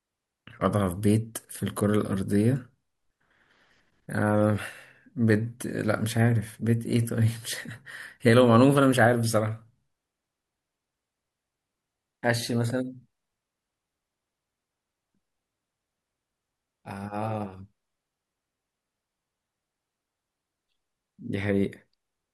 اضعف بيت في الكره الارضيه آه، بيت لا مش عارف بيت ايه طيب مش... هي لو معلومه فانا مش عارف بصراحه قش مثلا اه دي حقيقة